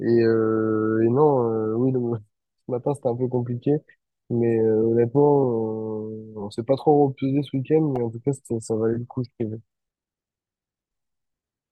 Et, euh, et non, euh, oui, le, ce matin c'était un peu compliqué, mais euh, honnêtement, euh, on s'est pas trop reposé ce week-end, mais en tout cas, c'était- ça valait le coup. je trouve.